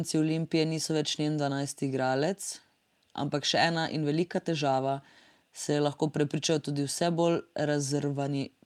Olimpije niso več njen dvanajsti igralec, ampak še ena in velika težava, se je lahko prepričal tudi vse bolj razrvani